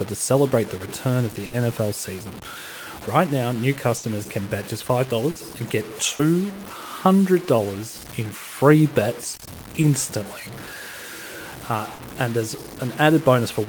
to celebrate the return of the NFL season. Right now, new customers can bet just $5 and get $200 in free bets instantly. Uh, and as an added bonus for